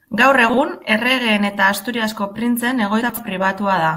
Gaur egun, erregeen eta Asturiasko Printzeen egoitza pribatua da.